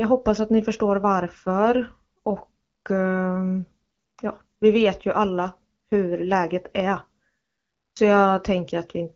jag hoppas att ni förstår varför och ehm, ja, vi vet ju alla hur läget är. Så jag tänker att vi